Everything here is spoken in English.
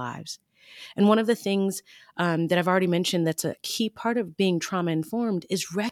lives. And one of the things um, that I've already mentioned that's a key part of being trauma informed is